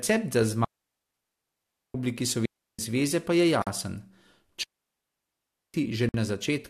Recept za zmago republiki Sovjetske zveze pa je jasen: biti že na začetku.